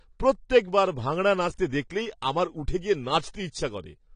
প্রত্যেকবার ভাঙড়া নাচতে দেখলেই আমার উঠে গিয়ে নাচতে ইচ্ছা করে।